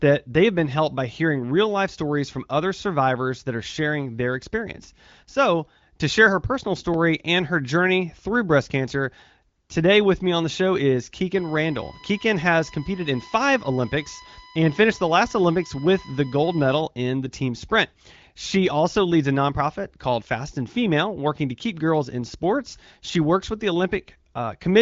that they have been helped by hearing real life stories from other survivors that are sharing their experience. So, to share her personal story and her journey through breast cancer, Today with me on the show is Kikkan Randall. Kikkan has competed in five Olympics and finished the last Olympics with the gold medal in the team sprint. She also leads a nonprofit called Fast and Female, working to keep girls in sports. She works with the Olympic uh, Committee.